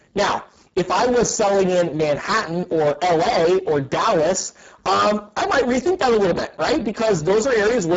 Now, if I was selling in Manhattan or LA or Dallas, um, I might rethink that a little bit, right? Because those are areas where